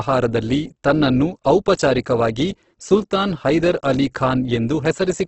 ಪತ್ರವ್ಯವಹಾರದಲ್ಲಿ ತನ್ನನ್ನು ಔಪಚಾರಿಕವಾಗಿ ಸುಲ್ತಾನ್ ಹೈದರ್ ಅಲಿ ಖಾನ್ ಎಂದು ಹೆಸರಿಸಿಕೊಂಡನು.